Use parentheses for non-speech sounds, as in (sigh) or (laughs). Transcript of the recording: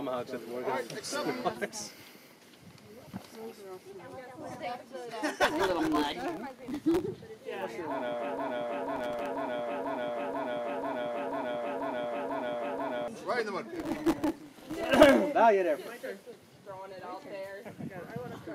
tomahawks at the board. (laughs) Cinder uh, uh, blocks. Right in the mud. (coughs) now you're there throwing it out there. (laughs) I want to start